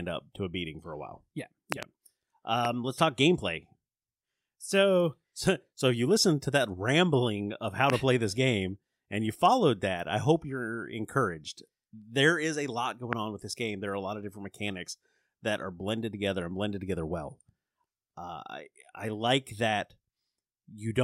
up to a beating for a while. Yeah. Yeah. Um, let's talk gameplay. So, so, so you listened to that rambling of how to play this game, and you followed that. I hope you're encouraged. There is a lot going on with this game. There are a lot of different mechanics that are blended together and blended together well. Uh, I I like that you